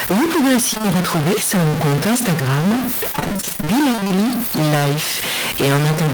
Vous pouvez aussi me retrouver sur mon compte Instagram, at Life. Et en attendant